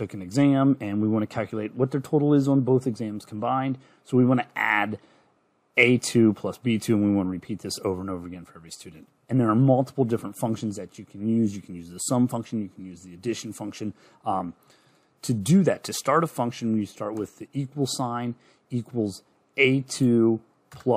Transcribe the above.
took an exam, and we want to calculate what their total is on both exams combined. So we want to add A2 plus B2, and we want to repeat this over and over again for every student. And there are multiple different functions that you can use. You can use the sum function. You can use the addition function. Um, to do that, to start a function, you start with the equal sign equals a2